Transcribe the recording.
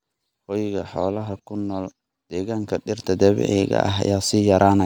Hoyga xoolaha ku nool deegaanka dhirta dabiiciga ah ayaa sii yaraanaya.